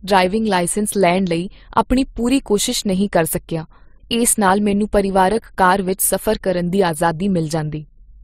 Driving licence ਲੈਣ ਲਈ ਆਪਣੀ ਪੂਰੀ ਕੋਸ਼ਿਸ਼ ਨਹੀਂ ਕਰ ਸਕੀਆ। ਇਸ ਨਾਲ ਮੈਨੂੰ ਪਰਿਵਾਰਕ ਕਾਰ ਵਿੱਚ ਸਫ਼ਰ ਕਰਨ ਦੀ ਆਜ਼ਾਦੀ ਮਿਲ ਜਾਂਦੀ।